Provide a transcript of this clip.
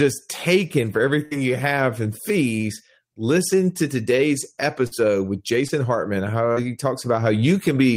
just taken for everything you have and fees. Listen to today's episode with Jason Hartman, how he talks about how you can be